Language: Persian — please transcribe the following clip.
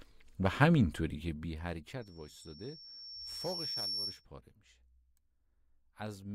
و همینطوری که بی حرکت وایستاده فاق شلوارش پاره میشه از